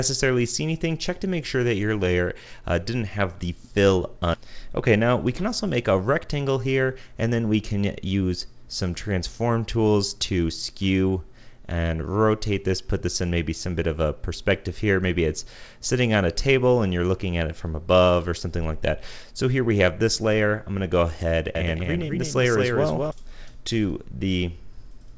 necessarily see anything, check to make sure that that your layer uh, didn't have the fill Okay, now we can also make a rectangle here, and then we can use some transform tools to skew and rotate this, put this in maybe some bit of a perspective here. Maybe it's sitting on a table and you're looking at it from above or something like that. So here we have this layer. I'm gonna go ahead and rename this layer as well to the